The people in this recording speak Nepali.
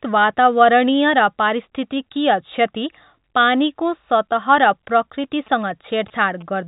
वातावरणीय र पारिस्थितिकीय क्षति, पानीको सतह र प्रकृतिसँग छेडछाड गर्दा